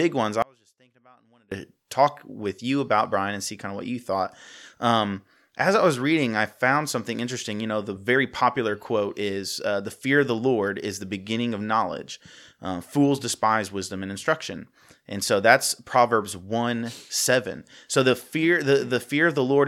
ones I to talk with you about Brian and see kind of what you thought. Um, as I was reading, I found something interesting. You know, the very popular quote is uh, The fear of the Lord is the beginning of knowledge. Uh, fools despise wisdom and instruction. And so that's Proverbs 1 7. So the fear, the, the fear of the Lord